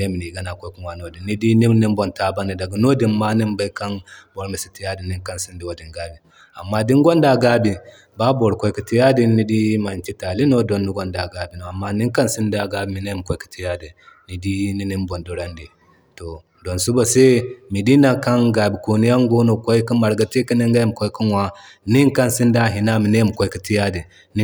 Mani gana ka kway ka nwa no din, ni di nin, nin bon taabandi. Daga nodin ma nima bay boroma si te yadin ninkan sinda wadin gabi. Amma din gwanda a gabi ba boro kway ki te yadin ni dii manki tali no din ni gwanda a gabi no. Amma ninkan sinda gabi mine mi kway ki te ya din ni dii ni nin bon dorandi. To don suba se ni dii nan kan gaba koniyan gogi marga te kine igay ma kway ka nwa, nin kan sinda a hina mi ne mi kway ki te ya din, ni